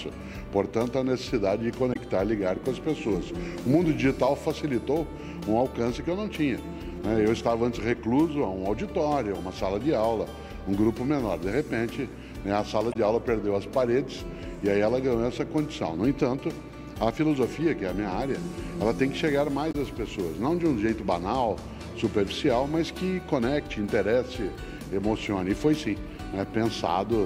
Portanto, a necessidade de conectar, ligar com as pessoas. O mundo digital facilitou um alcance que eu não tinha. Né? Eu estava antes recluso a um auditório, uma sala de aula, um grupo menor. De repente, né, a sala de aula perdeu as paredes e aí ela ganhou essa condição. No entanto, a filosofia, que é a minha área, ela tem que chegar mais às pessoas, não de um jeito banal, superficial, mas que conecte, interesse, emocione. E foi sim, né, pensado